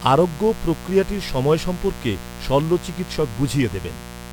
আরোগ্য প্রক্রিয়াটির সময় সম্পর্কে শল্যচিকিৎসক বুঝিয়ে দেবেন।